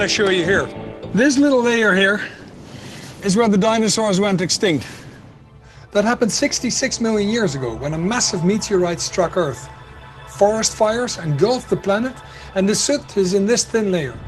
show you here. This little layer here is where the dinosaurs went extinct. That happened 66 million years ago when a massive meteorite struck Earth. Forest fires engulfed the planet and the soot is in this thin layer.